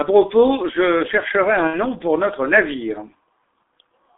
propos, je chercherai un nom pour notre navire !...